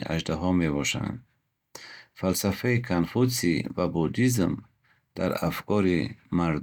Аждаҳо мебошанд. Фалсафаи Канфутсий ва буддизм дар афкори мардум